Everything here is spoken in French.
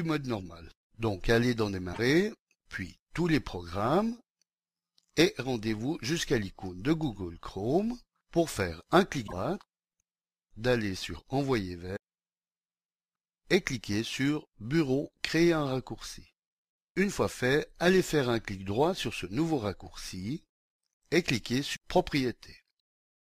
mode normal. Donc, allez dans Démarrer, puis Tous les programmes et rendez-vous jusqu'à l'icône de Google Chrome pour faire un clic droit, d'aller sur Envoyer vers et cliquer sur Bureau, créer un raccourci. Une fois fait, allez faire un clic droit sur ce nouveau raccourci et cliquez sur Propriétés.